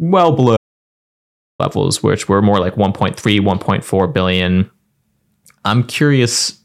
well below levels, which were more like 1.3, 1.4 billion I'm curious